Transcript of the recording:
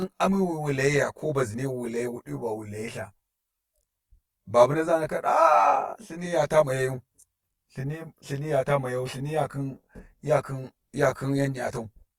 ami wi wu layiya ko baziniyi wu layi wudi va wu layi ltha babu nazi a ndaka ɗa ah lthini yata mayayu lthini yata mayayu ya khin ya khin ya khin ya tau.